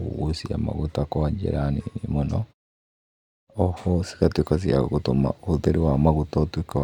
kũgucia maguta kwa njĩra motho. Oho cigatuĩka cia gũtuĩka ũtheru wa maguta ũtuĩke